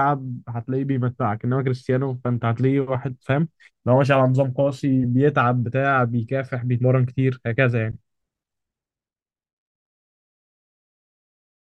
يلعب هتلاقيه بيمتعك انما كريستيانو فانت هتلاقيه واحد فاهم لو ماشي على نظام قاسي بيتعب بتاع بيكافح بيتمرن كتير هكذا يعني